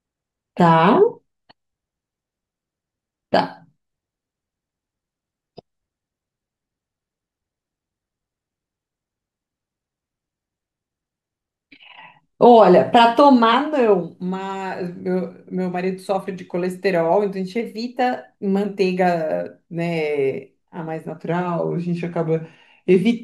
Tá. Tá. Olha, para tomar não, mas meu, meu marido sofre de colesterol, então a gente evita manteiga, né, a mais natural, a gente acaba